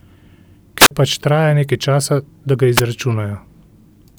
pač traja nekaj časa, da ga izračunajo.